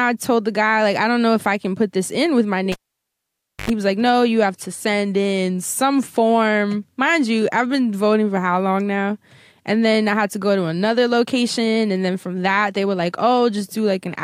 I told the guy, like, I don't know if I can put this in with my name He was like, No, you have to send in some form. Mind you, I've been voting for how long now? And then I had to go to another location. And then from that, they were like, Oh, just do like an